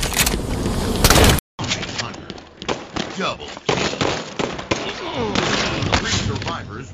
Double